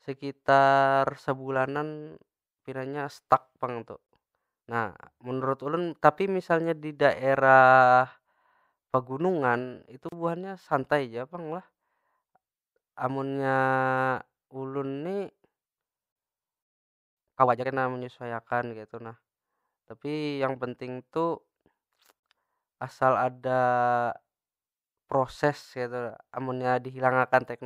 Sekitar sebulanan pinanya stuck pang tu. Nah, menurut ulun tapi misalnya di daerah pegunungan itu buhannya santai ja pang lah. Amunnya ulun ni, kawa aja kena menyesuai akan kaytu nah. Tapi yang penting tu asal ada proses kaytu nah, amun dihilang akan